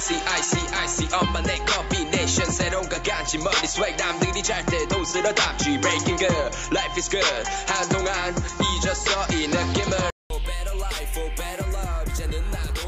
icy, icy, icy. 엄마 내 combination. 새로운 것 같지. 머리 swag. 남들이 잘때 돈쓰러 답지. Breaking good, life is good. 한동안 for better love 이제는 나도